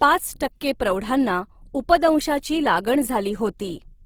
पाच टक्के प्रौढांना उपदंशाची लागण झाली होती